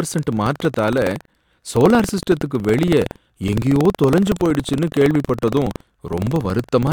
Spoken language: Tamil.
பர்சென்ட் மாற்றத்தால சோலார் சிஸ்டத்துக்கு வெளியே எங்கேயோ தொலைஞ்சி போய்டுச்சுன்னு கேள்விப்பட்டதும் ரொம்ப வருத்தமா